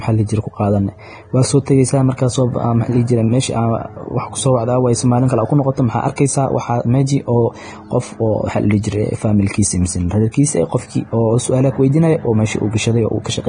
maxalli jir ku qaadan. Waan soo tagaysa markaad sababta maxallijiyada. Meeshii wax ku soo wada awayso maalin kala ogo noqoto. Maxa arkaysa waxaa meji oo qof oo halis reeb faamilkiisa. Misi raakiisa qofki oo su'aaloyga weydinaayo oo meesha uu gashado iyo uu ka